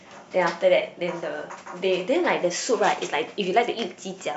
then after that then the they then like the soup right it's like if you like to eat ji-jiao